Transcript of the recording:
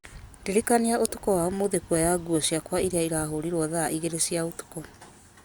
ndirikania ũtukũ wa ũmũthĩ kwoya nguo ciakwa iria irahũrirwo thaa igĩrĩ cia ũtukũ